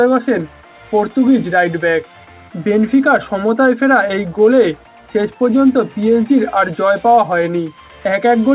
বসেন Portuguese right back বেনফিকার সমতায় ফেরা এই গোলে শেষ পর্যন্ত পিএসজির আর জয় পাওয়া হয়নি এক এক